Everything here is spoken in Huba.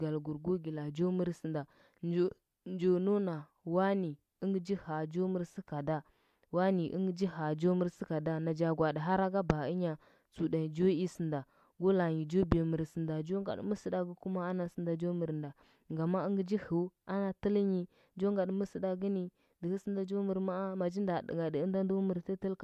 dɚgalgur go gi laa jo mɚr sɚnda. Njo, njo geon a wane ɚngɚ ji hea jo mɚrsɚ kada, wane ɚngɚ ji hea jo mɚrsɚ kada naja gwaaɗi har ka baaka ɚnya tsutanyi jo i sɚnda go laanyi jo biya mɚrsɚnda jo ngaɗi mɚsɚndagɚu kuma ana sɚnda jo mɚrnda gama ɚngɚ ji hɚu ana tɚlnyi jo ngadɚ mɚsɚɗagɚ ni oɚhɚ sɚnda jo mɚr maa ma ji nda ɗɚnghaɗi ɚnda ndo mɚr tɚtɚe